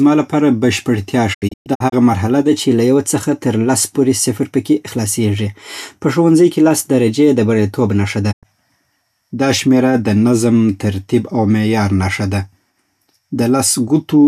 زما لپاره بشپړتیا ښيي. دا هغه مرحله ده چې له یوه څخه تر لس پورې سفر پکې خلاصېږي. په ښوونځي کې لس درجې د بریالیتوب نښه ده. دا شمېره د نظم، ترتیب او معیار نښه ده. د لس ګوتو